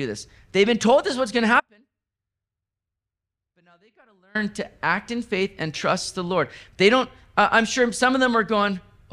this. They've been told this is what's going to happen. learn to act in faith and trust the Lord. They don't, I'm sure some of them are going,